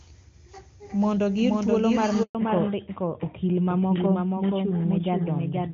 Mondo giyud thuolo mar ndiko okil mamoko mochung` ne jadonjo